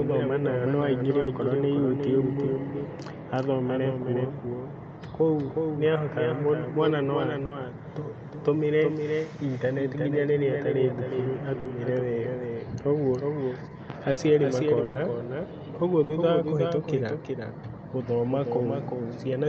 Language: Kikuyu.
gũthoma nayo no aingĩre okorwo nĩ YouTube athomere kuo. Kũu mwana noatũmĩre intaneti nginya rĩrĩa atarĩ thukuru atũmĩre wega. Koguo aciari makoona, ũguo thuutha wa kũhĩtũkĩra gũthoma kũu ciana